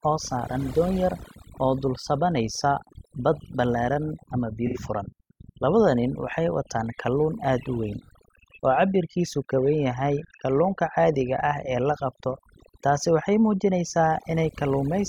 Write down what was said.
oo saaran doon yar oo dul sabaynaysa bad ballaaran ama biyo furan. Labada nin waxay wataan kalluun aad u weyn, oo cabbirkiisu ka weyn yahay kalluunka caadiga ah ee la qabto. Taasi waxay muujinaysaa inay kalluumaysi